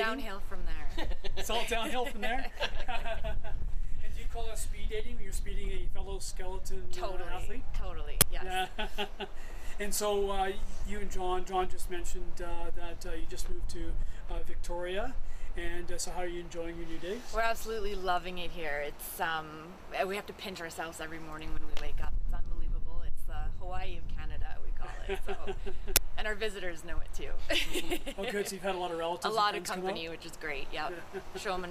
downhill from there. it's all downhill from there. and do you call it speed dating when you're speeding a fellow skeleton uh, totally, athlete? Totally. Yes. Yeah. And so uh, you and John, John just mentioned uh, that uh, you just moved to uh, Victoria. And uh, so, how are you enjoying your new days? We're absolutely loving it here. It's um, we have to pinch ourselves every morning when we wake up. It's unbelievable. It's the uh, Hawaii of Canada, we call it. So. and our visitors know it too. oh, good. So you've had a lot of relatives. A lot of company, which is great. Yep. Yeah, show them